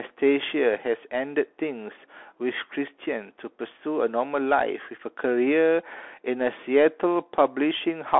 Anastasia has end things with Christian to pursue a normal life with a career in a Seattle publishing